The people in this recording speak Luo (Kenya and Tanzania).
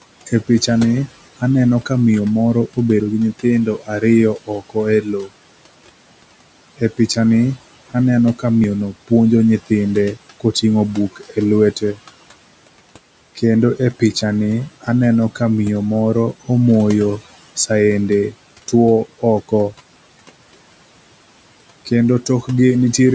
Epichani aneno ka miyo moro obedo gi nyithindo ariyo oko elowo. E pichani aneno ka miyono puonjo nyithinde koting'o buk elwete. Kendo e pichani aneno ka miyo moro omoyo sende tuo oko. Kendo tokgi, nitiere